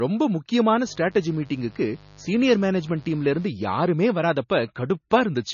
ரொம்ப முக்கியமான ஸ்ட்ராட்டஜி மீட்டிங்குக்கு சீனியர் மேனேஜ்மென்ட் டீம்லேந்து யாருமே வராதப்ப கடுப்பா இருந்துச்சு.